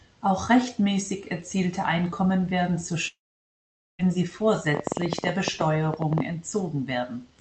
Auch rechtmäßig erzielte Einkommen werden zu wenn sie vorsätzlich der Besteuerung entzogen werden.